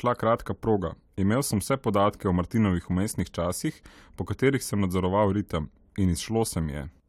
šla kratka proga, imel sem vse podatke o Martinovih vmesnih časih, po katerih sem nadzoroval ritem, in izšlo se mi je.